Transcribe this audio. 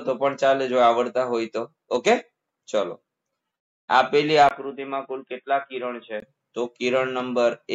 તો પણ ચાલે જો આવડતા હોય તો ઓકે ચલો આપેલી આકૃતિમાં કુલ કેટલા કિરણ છે તો કિરણ નંબર